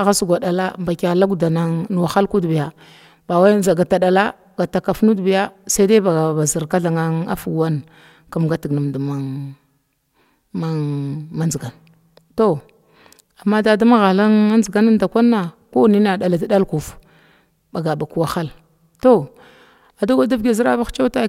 agga suga dala bakya lagda nin wahal kudya bawai zan gata dala ko zan gata kafa nud biya saidai bazir kathanga figa wa kim gat nimdman mian manzigana, to amma dada magala zigan dakuma kuwaniwa dahit dal kufa baga bag kuwahala, to adago davki zəraba cewa